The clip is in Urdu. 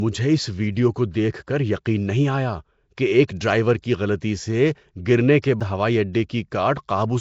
مجھے اس ویڈیوکو دیکھ کر یقین نہیں آیا کہ ایک ڈرائیور کے غلطی سے گرنے کے ہوائی اڈے کی کارٹ قابو